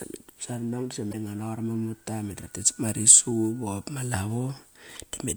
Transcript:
meda saranamak dasa nagot ama morta meda ratet ngua. Sap ma risu bop ma lavo da meda